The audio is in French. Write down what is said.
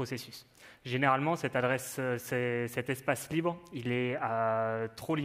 processus. Généralement, cet espace libre, il est trop